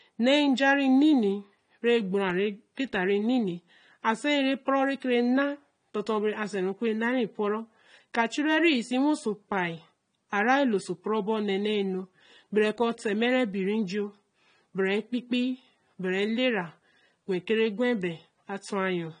nēe nj̅a re h- le, wen btu ra ru getta re li-li, a. saa re por ru ra ka re nāa, tor-tor bēe ō asāa ru o kur re nāa re por-ru, ka chure-reē. sie wen so opayi are losō por-ru bol nma-na nu gbere kōo eta emere bi re jur bere kp gwa kere gwa aabel, bere elera ātor yor